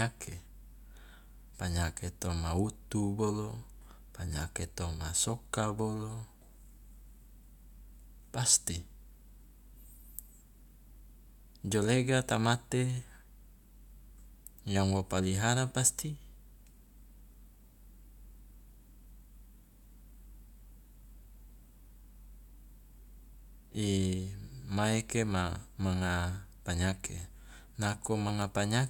panyake, panyake toma utu bolo, panyake toma soka bolo, pasti. Jo lega tamate yang wo palihara pasti maeke ma manga panyake nako manga